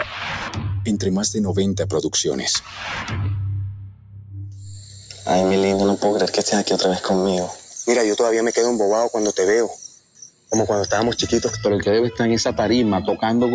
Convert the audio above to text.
entre más de 90 producciones. Ay, mi lindo, no puedo creer que estés aquí otra vez conmigo. Mira, yo todavía me quedo embobado cuando te veo. Como cuando estábamos chiquitos. Pero el que debe estar en esa tarima tocando